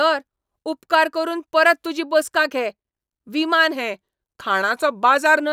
Sir, उपकार करून परत तुजी बसका घे. विमान हें, खाणांचो बाजार न्हय!